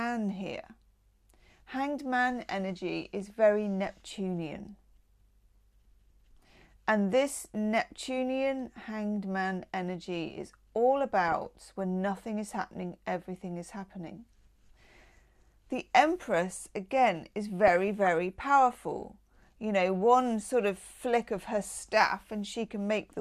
man here. Hanged man energy is very Neptunian. And this Neptunian hanged man energy is all about when nothing is happening, everything is happening. The Empress, again, is very, very powerful. You know, one sort of flick of her staff and she can make the